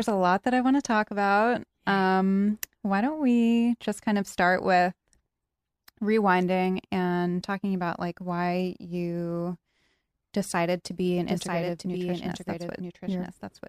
a lot that I want to talk about. Um, why don't we just kind of start with rewinding and talking about like why you decided to be an integrative nutritionist. That's what your